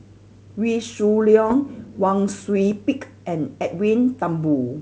Wee Shoo Leong Wang Sui Pick and Edwin Thumboo